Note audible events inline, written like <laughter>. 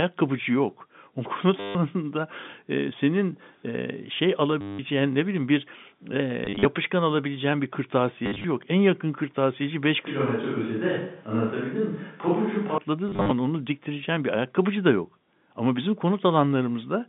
ayakkabıcı yok. <laughs> Konut alanında e, senin e, şey alabileceğin ne bileyim bir e, yapışkan alabileceğin bir kırtasiyeci yok. En yakın kırtasiyeci 5 kilometre ötede anlatabildim mi? Pabucun patladığı zaman onu diktireceğin bir ayakkabıcı da yok. Ama bizim konut alanlarımızda